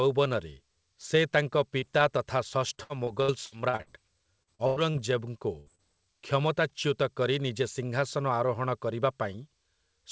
ଯୌବନରେ, ସେ ତାଙ୍କ ପିତା ତଥା ଷଷ୍ଠ ମୋଗଲ ସମ୍ରାଟ ଔରଙ୍ଗଜେବଙ୍କୁ କ୍ଷମତାଚ୍ୟୁତ କରି ନିଜେ ସିଂହାସନ ଆରୋହଣ କରିବା ପାଇଁ